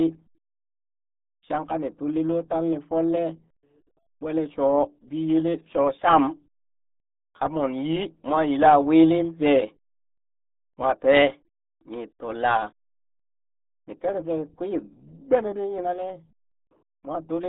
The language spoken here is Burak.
shanka nii tolli loo tal nii folle ɓoolee shoo biyelee shoo sham ka moon yi mwa yilla wili vee mwa tee, nii tullaa ni kere vee kwii gbenee tii yinalee mwa tulii